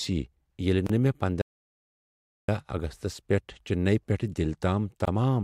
ییٚلہ نہٕ مےٚ پندہَ اگستَس پیٹھ چننے پیٹھٕ دلہ تام تمام